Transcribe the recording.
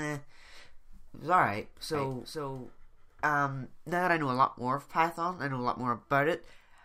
Eh, it was alright. So, um, now that I know a lot more of Python, I know a lot more about it,